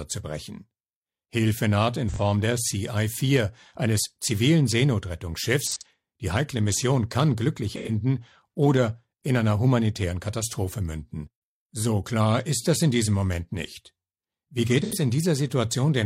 auseinanderzubrechen. Hilfe naht in Form der CI-4, eines zivilen Seenotrettungsschiffs. Die heikle Mission kann glücklich enden oder in einer humanitären Katastrophe münden. So klar ist das in diesem Moment nicht. Wie geht es in dieser Situation den